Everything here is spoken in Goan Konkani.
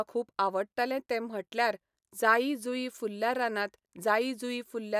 खूब आवडटालें तें म्हणटल्यार जायी जुयी फुलल्या रानांत जायी जुयी फुलल्या